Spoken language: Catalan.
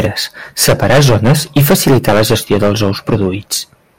separar zones i facilitar la gestió dels ous produïts.